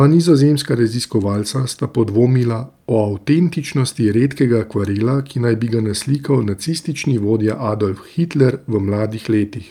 nizozemska raziskovalca sta podvomila o avtentičnosti redkega akvarela, ki naj bi ga naslikal nacistični vodja Adolf Hitler v mladih letih.